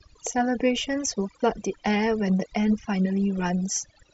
celebrations will flood the air when the end finally runs